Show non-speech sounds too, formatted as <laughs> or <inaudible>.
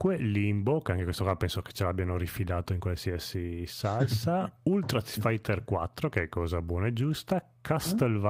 Limbo, che anche questo qua penso che ce l'abbiano rifilato in qualsiasi salsa, <laughs> Ultra Fighter 4, che è cosa buona e giusta, ah. Castlevania,